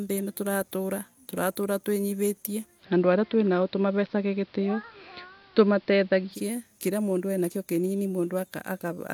nthii ino turatura, turatura twi nyivitie. Andu aria twina tumavesage gitio tumatethaigie, ikiria mundu enakio kinini mundu